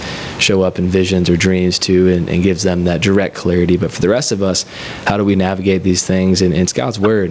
show up in visions or dreams to and, and gives them that direct clarity. But for the rest of us, how do we navigate these things? And, and it's God's word,